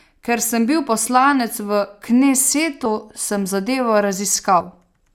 Ker sem bil poslanec v knesetu, sem zadevo raziskal.